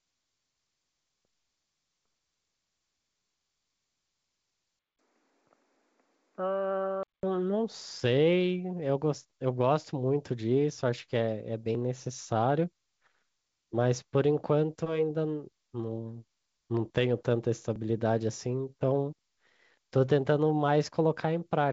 Ah, não sei, eu, gos- eu gosto muito disso, acho que é, é bem necessário, mas por enquanto ainda n- não, não tenho tanta estabilidade assim, então estou tentando mais colocar em prática,